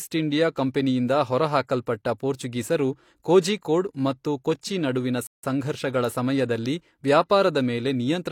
East India ಕಂಪನಿಯಿಂದ ಹೊರಹಾಕಲ್ಪಟ್ಟ ಪೋರ್ಚುಗೀಸರು, ಕೋಝಿಕ್ಕೋಡ್ ಮತ್ತು ಕೊಚ್ಚಿ ನಡುವಿನ ಸಂಘರ್ಷಗಳ ಸಮಯದಲ್ಲಿ ವ್ಯಾಪಾರದ ಮೇಲೆ